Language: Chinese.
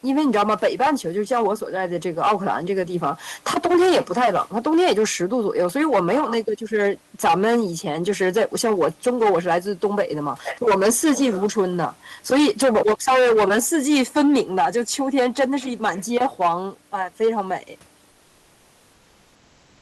因为你知道吗？北半球就像我所在的这个奥克兰这个地方，它冬天也不太冷，它冬天也就十度左右，所以我没有那个就是咱们以前就是在像我中国，我是来自东北的嘛，我们四季如春的，所以就是我 sorry，我们四季分明的，就秋天真的是满街黄，哎，非常美。